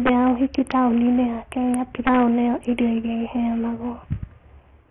ya ũhiki taũni-inĩ ya Kenya, pilau nĩyo irio ĩrĩa ĩheanagwo.